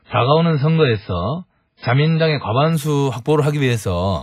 다가오는 선거에서 자민당의 과반수 확보를 하기 위해서